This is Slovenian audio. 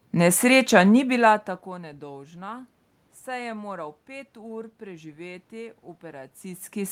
Nesreča ni bila tako nedolžna, saj je moral pet ur preživeti v operacijski